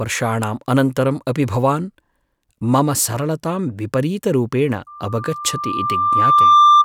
वर्षाणाम् अनन्तरम् अपि भवान् मम सरलतां विपरीतरूपेण अवगच्छति इति ज्ञातुं